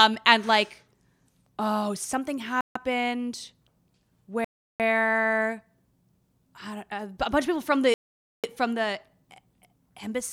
um, and like oh, something happened where uh, a bunch of people from the from the embassy,